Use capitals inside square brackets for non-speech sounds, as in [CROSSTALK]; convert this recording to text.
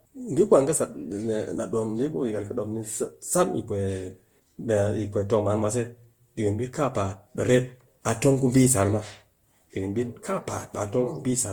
mbi ku an kɨ sat [HESITATION] an kɨ dom sat, sat yi [HESITATION] tong man mwase ɗikin ɓit kakapaat ɓe ret a tong ku mbi sar na,